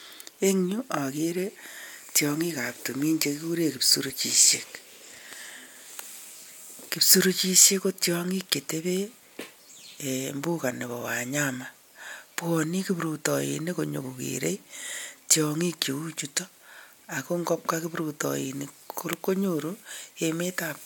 Eng yu akere tiong'ikab tumin chekikure kipsurichishek. Kipsurichishek ko tiong'ik chetebee mbuga nebo wanyama bwane kiprutoinik nyokokere tiong'ik cheu chuto ako ngobwa kiprutoinik konyopru emetap